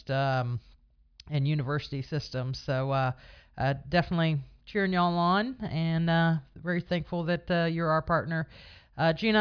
um, and university systems. So, uh, uh, definitely cheering y'all on, and uh, very thankful that uh, you're our partner uh, Gina,